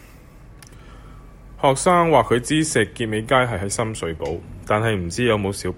學生話佢知石硤尾街係喺深水埗，但係唔知有冇小